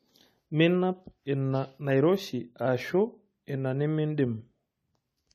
Minap ina naroshi ashu ina nimindim?